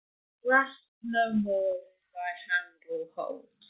Grasp no more than thy hand will hold